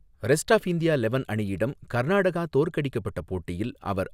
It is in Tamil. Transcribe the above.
ரெஸ்ட் ஆஃப் இந்தியா லெவன் அணியிடம் கர்நாடகா தோற்கடிக்கப்பட்ட போட்டியில் அவர்